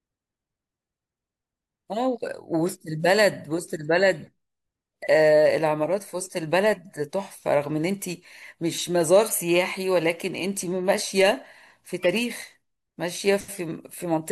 اه و- وسط البلد وسط البلد آه العمارات في وسط البلد تحفة رغم ان انت مش مزار سياحي ولكن انت ماشية في تاريخ ماشية في في